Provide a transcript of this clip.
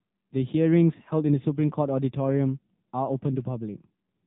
the hearings held in The Supreme Court auditorium are open to public